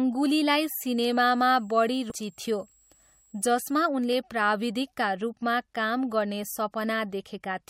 गाङ्गुलीलाई सिनेमामा बढी रुचि थियो, जसमा उनले प्राविधिकका रूपमा काम गर्ने सपना देखेका